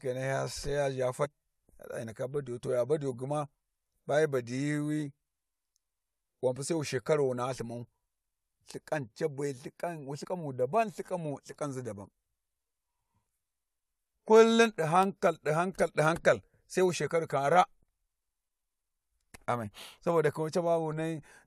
nan sai ya ʒha fai ya ɗa hyi ndaka badiyau to ya badiyu gma ba hyi badiyi wi wan pu sai wu shekaru wu naha lthu ma'u Lthiƙan ca be Lthiƙan Lthiƙamu daban lthiƙanʒi daban, kullum ɗi hankal ɗi hankal sai wu shekaru kaman raa amai saboda khin we ba wu nahyi amai